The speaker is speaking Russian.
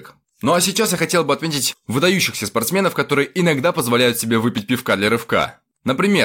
Ну а сейчас я хотел бы отметить выдающихся спортсменов, которые иногда позволяют себе выпить пивка для рывка. Например,